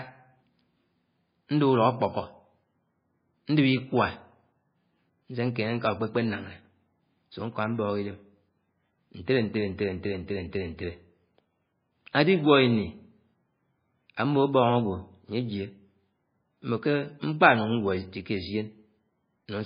ndep ulọk akpọkọ, ndep ikwa nsé nkẽné nƙaa úkpekpe ñnãñga ñsúk ñkẽmã mbọk idẽm ntẽlẽ ntẽlẽ ntẽlẽ. Álígúo iñi ámmõ ãbõng ágwo añye nyíe ám̃m̃oke mkpañung ñfiké éssien núng